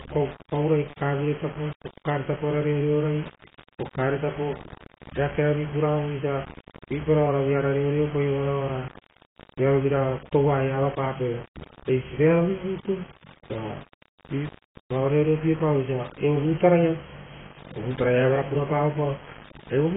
pauira kakae vure tapo vokaekarero tapo ora reoreora ra vo kaekae ro tapo eakerovi puravere osiara ruipara ra oaravu ia ora reorea io, varao ra toua vearo vira raga ava pape. Vearo vira rutu vosia vao reoreo piepa voi. Vutaraia oara ia evara purapaopao, evo